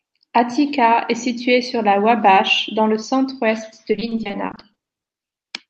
Attica est située sur la Wabash dans le centre-ouest de l'Indiana.